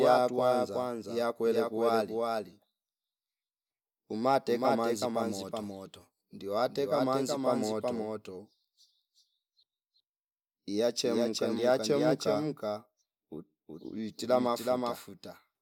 yatua ya kwanza iyakwele kuwali umate kamanzi pamoto niwate kamanzi pamoto iyachemka ndiya chemka uitila mafuta